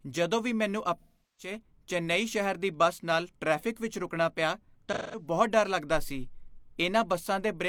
ਜਦੋਂ ਵੀ ਮੈਨੂੰ ਆਪਣੇ ਚੇਨੱਈ ਸ਼ਹਿਰ ਦੀ ਬੱਸ ਨਾਲ ਟ੍ਰੈਫਿਕ ਵਿੱਚ ਰੁਕਣਾ ਪਿਆ ਤਾਂ ਬਹੁਤ ਡਰ ਲੱਗਦਾ ਸੀ। ਇਨ੍ਹਾਂ ਬੱਸਾਂ ਦੇ ਬ੍ਰੇਕ